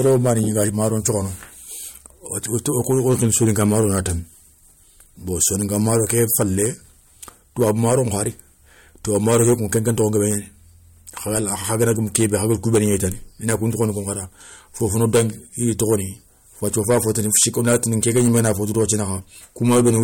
do mani gni i ga maro nthiokhono, wo kou otini soninkan maro gna tane bon soninkan maro ké falé, toubabou maron kha ri, toubabou maro kéŋa ken tokho nguébé gnani, kha gana guémou kébé khagada kou ntokhoni gnéy tane i na kou ntokhonin koŋa hada fofono dangui, i di tokhoni, wathia wofayi foatanani, wathia woray tini nkenke gnimé na fotou do wathia nakha kou marou béni wogui